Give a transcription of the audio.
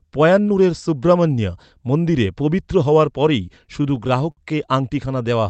পয়্যান্নুরের সুব্রামণ্য মন্দিরে পবিত্র হওয়ার পরেই শুধু গ্রাহককে আংটিখানা দেওয়া